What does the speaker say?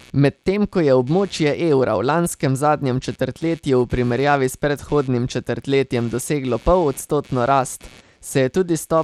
Medtem ko je območje evra v lanskem zadnjem četrtletju v primerjavi s predhodnim četrtletjem doseglo pol odstotno rast, se je tudi stopnja